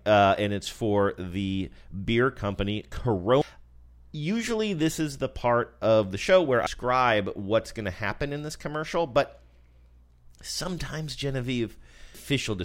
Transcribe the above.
Doggy Dogg, uh, and it's for the beer company Corona usually this is the part of the show where I describe what's going to happen in this commercial, but sometimes Genevieve official